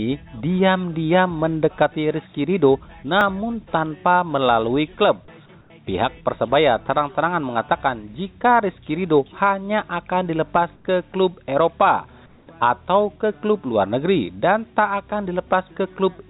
diam-diam mendekati Rizky Ridho, namun tanpa melalui klub. Pihak Persebaya terang-terangan mengatakan jika Rizky Ridho hanya akan dilepas ke klub Eropa atau ke klub luar negeri dan tak akan dilepas ke klub